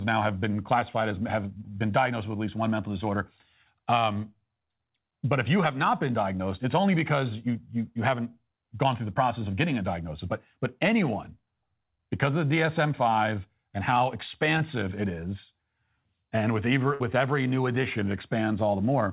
now have been classified as have been diagnosed with at least one mental disorder. Um, but if you have not been diagnosed, it's only because you, you, you haven't gone through the process of getting a diagnosis. But, but anyone, because of the DSM 5 and how expansive it is, and with every, with every new edition, it expands all the more,